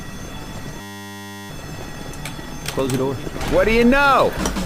Close the door. What do you know?